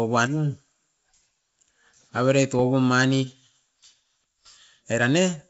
top uan nen, avere top umainit era ne,